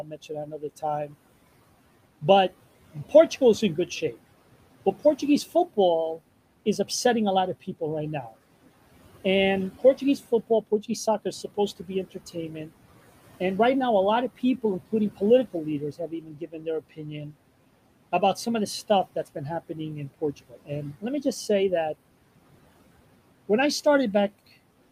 mention at another time. But Portugal is in good shape. But Portuguese football is upsetting a lot of people right now. And Portuguese football, Portuguese soccer is supposed to be entertainment. And right now, a lot of people, including political leaders, have even given their opinion about some of the stuff that's been happening in Portugal. And let me just say that when I started back